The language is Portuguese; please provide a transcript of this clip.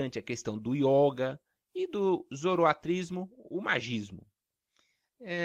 a questão do yoga e do zoroatrismo, o magismo.